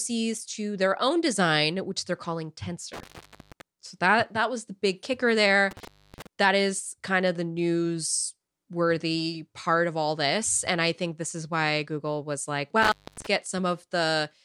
SoCs to their own design, which they're calling Tensor. So that that was the big kicker there. That is kind of the news worthy part of all this and I think this is why Google was like, well, get some of the